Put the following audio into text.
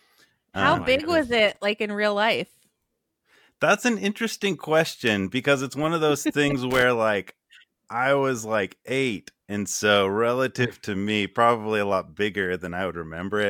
How um, big was it like in real life? That's an interesting question because it's one of those things where like I was like eight. And so, hmm. relative to me, probably a lot bigger than I would remember it.